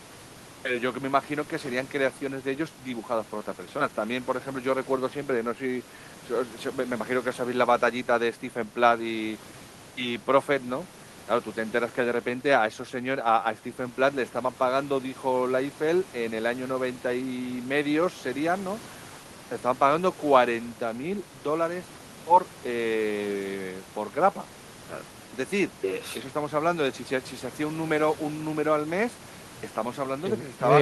pero yo me imagino que serían creaciones de ellos dibujadas por otra persona. También, por ejemplo, yo recuerdo siempre, no sé Me imagino que sabéis la batallita de Stephen Platt y, y Prophet, ¿no? Claro, tú te enteras que de repente a esos señores, a, Stephen Platt le estaban pagando, dijo Leifel, en el año 90 y medios serían, ¿no? Le estaban pagando 40 mil dólares eh, por, grapa. Es decir, eso estamos hablando de si, se hacía un número, un número al mes, estamos hablando de que se estaba